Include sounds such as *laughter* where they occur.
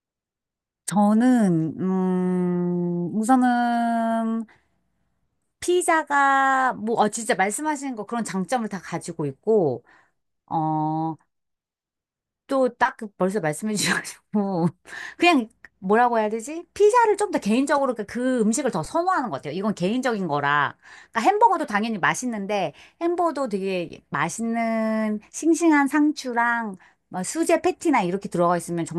저는, 음, 우선은, 피자가, 뭐, 어, 진짜 말씀하시는 거 그런 장점을 다 가지고 있고, 어, 또딱 그 벌써 말씀해 주셔가지고 *laughs* 그냥 뭐라고 해야 되지? 피자를 좀 더 개인적으로 그그 음식을 더 선호하는 것 같아요. 이건 개인적인 거라. 그러니까 햄버거도 당연히 맛있는데 햄버거도 되게 맛있는 싱싱한 상추랑 막 수제 패티나 이렇게 들어가 있으면 정말